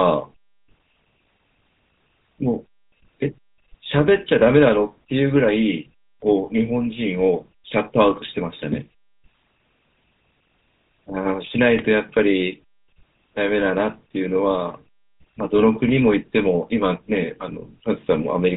は、もう、え、喋っちゃダメなのっていうぐらい、こう、日本人をシャットアウトしてましたね。あー、しないとやっぱりダメだなっていうのは、まあ、どの国も行っても、今ね、あの、カズさんもアメリ